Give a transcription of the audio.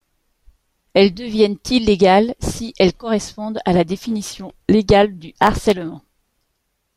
Elles deviennent illégales si elles correspondent à la définition légale du harcèlement.